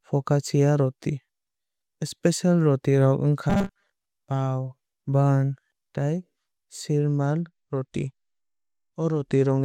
focaccia roti. Special roti rok wngkha pav bun tei sheermal roti. O roti rok